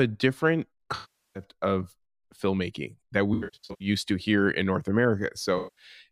a different of filmmaking that we are so used to here in North America. So